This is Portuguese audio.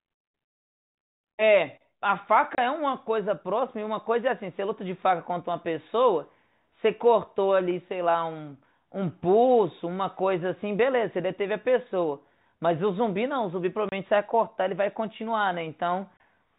É, a faca é uma coisa próxima e uma coisa é assim, você luta de faca contra uma pessoa, você cortou ali, sei lá, um, um pulso, uma coisa assim, beleza, você deteve a pessoa. Mas o zumbi não, o zumbi provavelmente você vai cortar, ele vai continuar, né? Então,